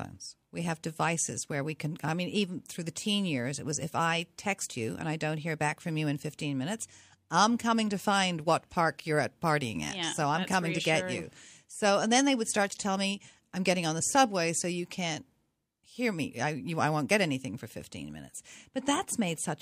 phones. We have devices where we can, I mean, even through the teen years, it was if I text you and I don't hear back from you in 15 minutes, I'm coming to find what park you're at partying at. Yeah, so I'm coming to get you. So, and then they would start to tell me, I'm getting on the subway, so you can't hear me. I, you, I won't get anything for 15 minutes. But that's made such